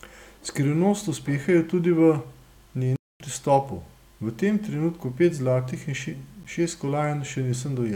Skrivnost uspeha je tudi v njenem pristopu: 'V tem trenutku pet zlatih in šest kolajn še nisem